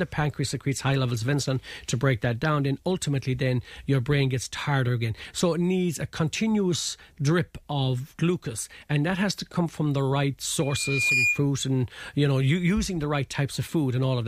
the pancreas secretes high levels of insulin to break that down. Then ultimately, then your brain gets tired again. So it needs a continuous drip of glucose, and that has to come from the right sources, some fruit, and you know using the right types of food and all of